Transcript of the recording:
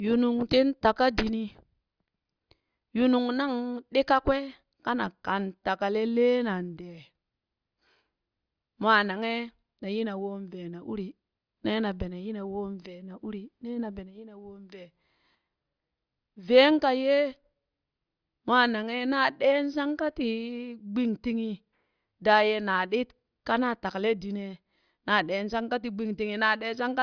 Yunung tin taka dini, yunung nang ɗit kakwee kana kan takale lee nan dee mwaa nanghe nayi na woon vee na uri, nena bene na yina woon ve na uri nena na bene na yina woon ve veen kayee mwaa nanghe naa ɗeen shanka ti gbingtinghi dayee naa dit kanaa takale dinee naa ɗeen shanka ti gbintinghi naa ɗee shanka